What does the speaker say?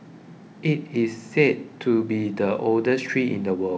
it is said to be the oldest tree in the world